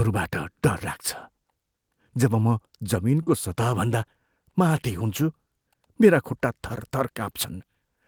ठाउँहरूबाट डर लाग्छ। जब म जमिनको सतहभन्दा माथि हुन्छु मेरा खुट्टा थरथर काँप्छन्